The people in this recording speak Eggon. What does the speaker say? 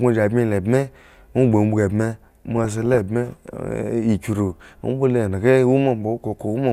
eggon ji abmi la ebme ŋwo gbu umbugu ebme moa sa lu ebme ekru mbole enghga wo ma mbo koko wo ma